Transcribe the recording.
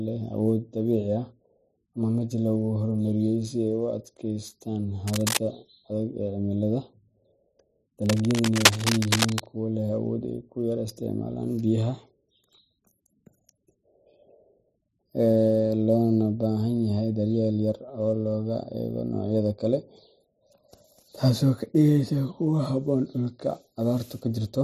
leh awood dabiici ah ama mid lagu horumariyey si ay u adkeystaan xaaladaha adag ee cimilada. Dalagyadani waxay yihiin kuwa leh awood ay ku yara isticmaalaan biyaha, loona baahan yahay daryeel yar marka loo eego noocyada kale, taasoo ka dhigeysa kuwo ku habboon dhulka abaartu ka jirto.